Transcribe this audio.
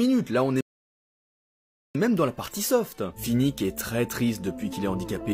minutes, là on est même dans la partie soft. Finnick est très triste depuis qu'il est handicapé,